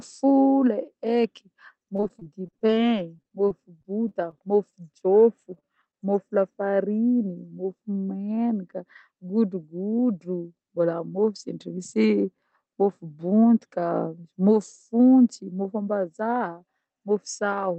môfo le eko: môfo dipegna, môfo bota, môfo jôfo, môfo lafariny, môfo menaka, godrogodro mbola môfo sentriky, misy môfo bontika, misy môfo fontsy, môfo ambazaha-a, môfo